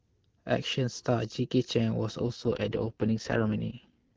action star Jackie Chan was also at the opening ceremony